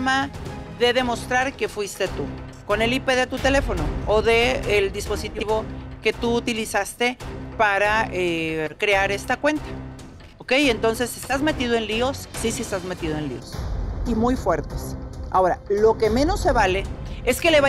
de demostrar que fuiste tú. Con el IP de tu teléfono o del el dispositivo que tú utilizaste para eh, crear esta cuenta. ¿Ok? Entonces, ¿estás metido en líos? Sí, sí estás metido en líos. Y muy fuertes. Ahora, lo que menos se vale es que le